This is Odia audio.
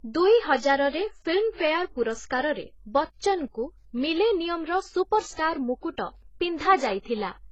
ଦୁଇହଜାରରେ ଫିଲ୍ମଫେୟାର୍ ପୁରସ୍କାରରେ ବଚ୍ଚନଙ୍କୁ 'ମିଲେନିୟମ୍'ର ସୁପରଷ୍ଟାର୍ ମୁକୁଟ ପିନ୍ଧାଯାଇଥିଲା ।